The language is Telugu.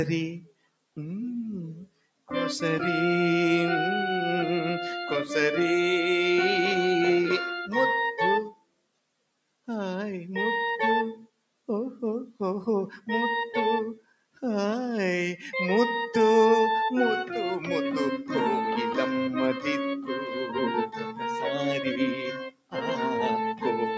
mm, Kosari.